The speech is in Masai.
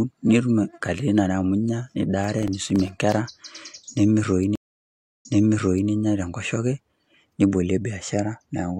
netum katitin are amu idaaare, nisumie nkera, nitum ntokitin ninyia tenkoshoke, niboliei biashara.